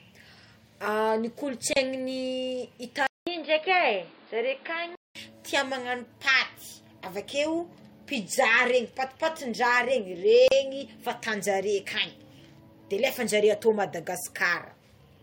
A ny kolotsainin'Italia dreky é zareo kagny tia magnagno paty avakeo pizza regny patipatindraha regny regny fataonjare akagny de alefanjareo ato Madagasikara.